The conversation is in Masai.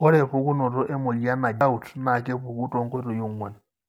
ore pukunoto emoyian naji Gout na kepuku tonkoitoi onguan.